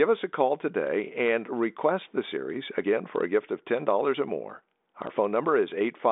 us a call today and request the series, again, for a gift of $10 or more. Our phone number is